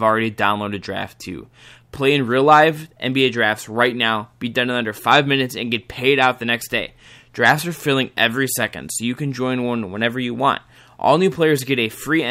already downloaded Draft 2. Play in real live NBA drafts right now, be done in under 5 minutes, and get paid out the next day. Drafts are filling every second, so you can join one whenever you want. All new players get a free